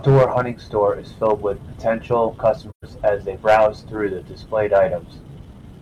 outdoor hunting store is filled with potential customers as they browse through the displayed items.